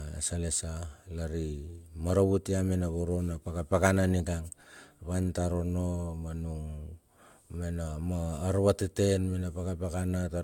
salesa lar i maravut ya me na voro na pakapakana, ninga a vantar ono ma nung mena arvateten me na pakapakana tar